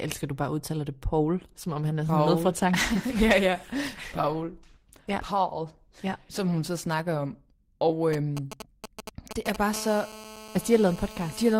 elsker, at du bare udtaler det Paul, som om han er sådan Paul. fra tanken. ja, ja. Paul. Ja. Paul. Ja. Som hun så snakker om. Og øhm, det er bare så... Altså, de har lavet en podcast? De har lavet